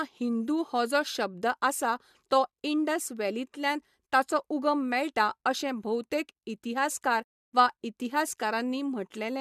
हिंदू हो जो शब्द आसा तो इंडस वॅलिंतल्यान ताचो उगम मेळटा अशें भोवतेक इतिहासकार वा इतिहासकारांनी म्हटलेलें